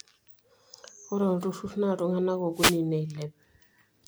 Ore olturur naa iltung'anak okuni neilep.